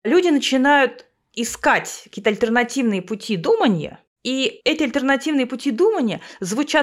Люди начинают искать какие-то альтернативные пути думания, и эти альтернативные пути думания звучат